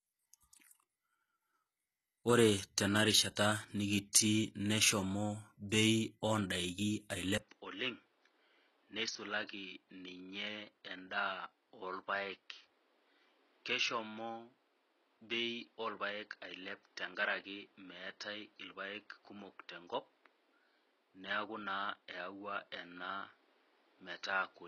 Ore tena rishata nikitii neshomo bei oo indaiki ailep oleng', neisulaki ninye endaa oolpaek, keshomo bei oo lpaek ailep tenkaraki meatai ilpaek kumok tenkop, neaku naa eyauwa ena naa metaa